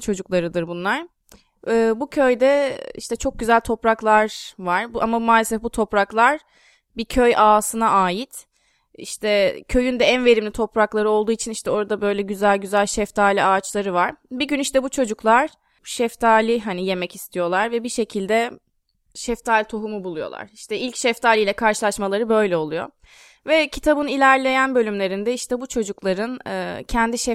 çocuklarıdır bunlar. E, bu köyde işte çok güzel topraklar var bu, ama maalesef bu topraklar bir köy ağasına ait. İşte köyün de en verimli toprakları olduğu için işte orada böyle güzel güzel şeftali ağaçları var. Bir gün işte bu çocuklar şeftali hani yemek istiyorlar ve bir şekilde şeftali tohumu buluyorlar. İşte ilk şeftali ile karşılaşmaları böyle oluyor. Ve kitabın ilerleyen bölümlerinde işte bu çocukların e, kendi